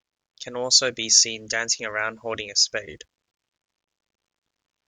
can also be seen dancing around holding a spade.